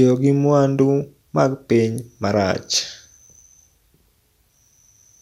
gi mwandu mag piny marach